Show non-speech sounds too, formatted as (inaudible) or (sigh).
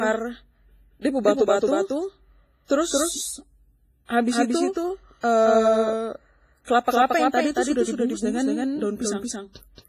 bakar de pu batu batu trus habis itu (hesitation) kelapa kelapa yang tadi tuh sudah di bungkus dengan daun pisang